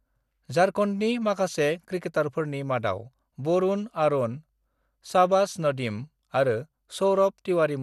"झारखन्डनि माखासे क्रिकेटारफोरनि मादाव वरुण आरोन, शाहबाज नदीम आरो सौरभ तिवारीमोनहा